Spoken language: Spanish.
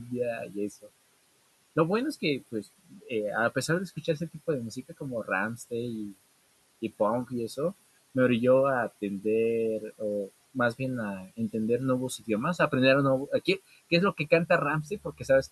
cumbia y eso. Lo bueno es que, pues, eh, a pesar de escuchar ese tipo de música como Rammstein y, y punk y eso, me orilló a atender, o más bien a entender nuevos idiomas, a aprender un nuevo, a qué, qué es lo que canta Rammstein, porque sabes